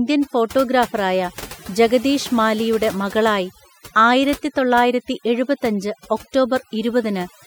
Indian ഫോട്ടോഗ്രാഫറായ ജഗദീഷ് മാലിയുടെ മകളായി ആയിരത്തിതൊള്ളായിരത്തിഎഴുപത്തഞ്ച് ഒക്ടോബർ ഇരുപതിന്